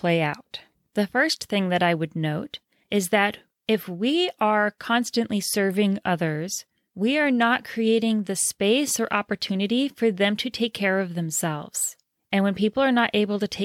play out? The first thing that I would note is that if we are constantly serving others, we are not creating the space or opportunity for them to take care of themselves. And when people are not able to take